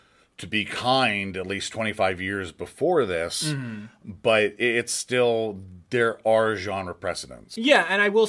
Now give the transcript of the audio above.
to be kind at least 25 years before this, mm-hmm. but it's still there are genre precedents. Yeah, and I will